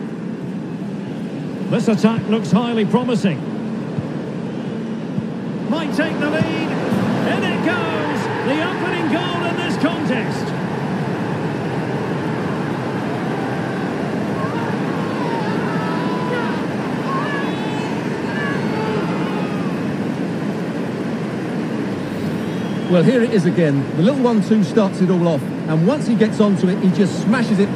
This attack looks highly promising. Might take the lead. In it goes. Well, here it is again. The little one-two starts it all off, and once he gets onto it, he just smashes it